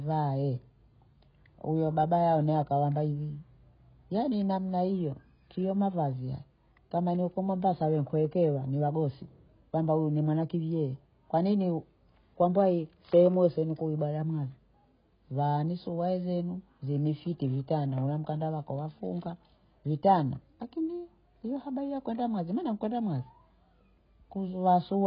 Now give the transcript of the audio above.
uivae huyo baba yao naye akawamba hivi yaani namna hiyo kio mavazi hayo kama ni huko Mombasa we nkwekewa ni wagosi kwamba huyu ni mwana kivyee kwanini u- kwa mbwayi sehemu yose ni kuibada mwayi, vaani suyuayi yenu zinifiki vitana, una mkanda wako wafunga vitana lakini hiyo habayi ya kwenda mwazi maana nkwenda mwazi, kuuzuwa suyuayi